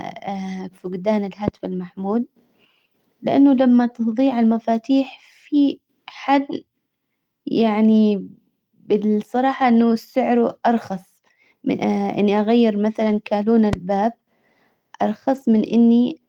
فقدان الهاتف المحمول. لانه لما تضيع المفاتيح في حل يعني بالصراحة انه سعره ارخص. من اني اغير مثلا كالون الباب. ارخص من اني